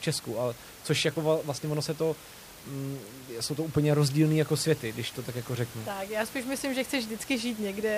Česku, ale což jako vlastně ono se to, mm, jsou to úplně rozdílný jako světy, když to tak jako řeknu. Tak, já spíš myslím, že chceš vždycky žít někde